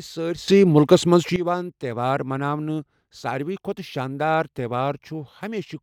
سٲرسٕے مُلکس منٛز چُھ یِوان تہوار مناونہٕ، ساروٕے کھۄتہٕ شاندار تہوار چُھ ہمیشہِ